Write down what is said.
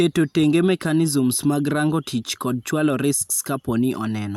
Keto tenge mechanisms mag rango tich kod chwalo risks kapooni onenore